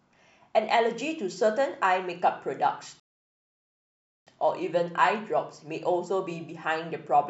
an allergy to certain eye makeup products or even eye drops may also be behind the problem